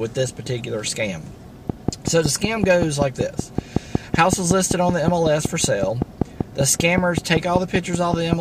with this particular scam. So the scam goes like this House is listed on the MLS for sale the scammers take all the pictures off the